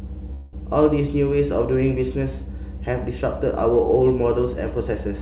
all these new ways of doing business have disrupted our old models and processes